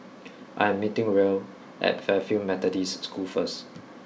I am meeting Ruel at Fairfield Methodist School first